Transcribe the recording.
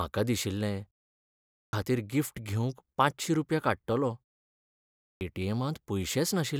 म्हाका दिशिल्लें तिचेखातीर गिफ्ट घेवंक पांचशी रुपया काडटलों, ए टी एमांत पयशेच नाशिल्ले.